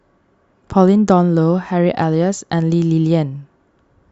Pauline Dawn Loh Harry Elias and Lee Li Lian